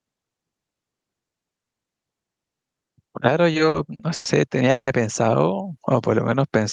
Claro, yo, no sé, tenía pensado, o por lo menos pensé